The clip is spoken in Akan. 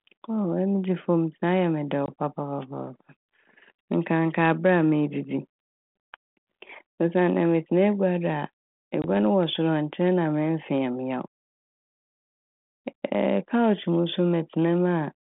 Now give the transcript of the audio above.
Emi dze famu tsena yɛ me dɛw papapapaapa nkanka aber a medzidzi osiandɛ metsena egua do a egua no wɔ sor a ɔnnkyɛr na me mfe yɛ meyaw "couch" mu so metsena m' a